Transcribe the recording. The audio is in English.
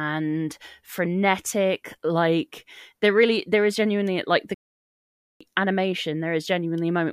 and frenetic like there really there is genuinely like the animation there is genuinely a moment